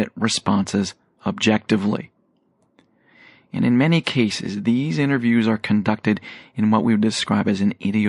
responses objectively. And in many cases, these interviews are conducted in what we would describe as an